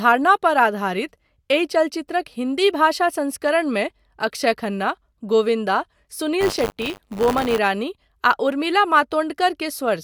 अवधारणा पर आधारित, एहि चलचित्रक हिन्दी भाषा संस्करणमे अक्षय खन्ना, गोविन्दा, सुनील शेट्टी, बोमन ईरानी, आ उर्मिला मातोण्डकर के स्वर